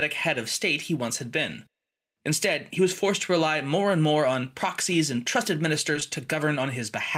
head of state he once had been. Instead, he was forced to rely more and more on proxies and trusted ministers to govern on his